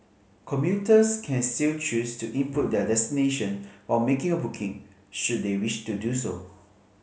commuters can still choose to input their destination or making a booking should they wish to do so